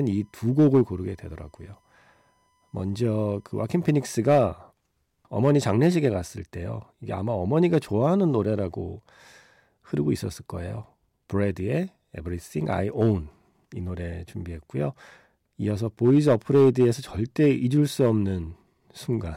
이 두 곡을 고르게 되더라고요. 먼저 그 와킨 피닉스가 어머니 장례식에 갔을 때요. 이게 아마 어머니가 좋아하는 노래라고 흐르고 있었을 거예요. 브래드의 Everything I Own 이 노래 준비했고요. 이어서 보이즈 어프레이드에서 절대 잊을 수 없는 순간